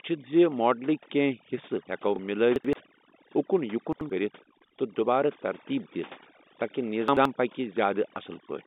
ؤچھتھ زِ ماڈلٕکۍ کینٛہہ حصہٕ ہٮ۪کَو مِلٲوِتھ، اُکُن یُکُن کٔرِتھ، تہٕ دُوبارٕ ترتیٖب دِتھ تاکہِ نظام پَکہِ زِیٛادٕ اصل پٲٹھۍ۔